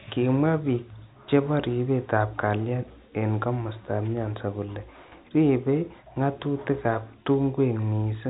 Kimwa bik chebo ribik ab kalyet eng kimostab nyanza kole ribei ngatutik ab tungwek mising.